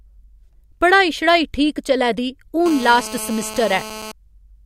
पढ़ाई शढ़ाई ठीक चलै दी हून लास्ट समिस्टर ऐ।